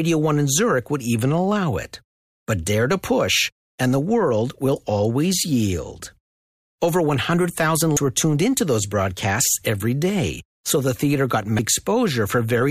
Radio 1 in Zurich would even allow it. But dare to push, and the world will always yield. Over 100,000 were tuned into those broadcasts every day, so the theater got massive exposure for very